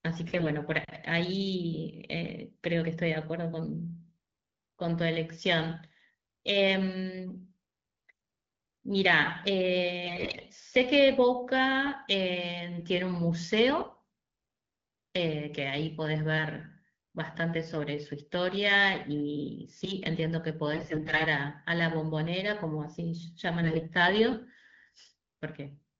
así que bueno, por ahí eh, creo que estoy de acuerdo con, con tu elección. Em, Mira, eh, sé que Boca eh, tiene un museo eh, que ahí podés ver bastante sobre su historia y sí, entiendo que podés entrar a, a la Bombonera, como así llaman al estadio, porque